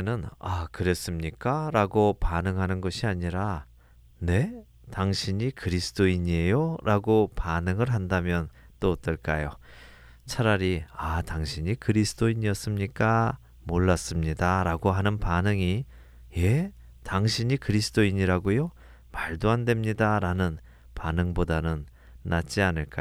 아, 그랬습니까? 라고 반응하는 것이 아니라 네? 당신이 그리스도인이에요? 라고 반응을 한다면 또 어떨까요? 차라리 아, 당신이 그리스도인이었습니까? 몰랐습니다. 라고 하는 반응이 예? 당신이 그리스도인이라고요? 말도 안 됩니다. 라는 반응보다는 낫지 않을까요?